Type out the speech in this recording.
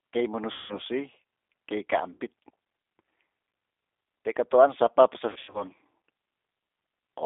kei menusu nusui kei kaampit te ketoan sapa pese siwon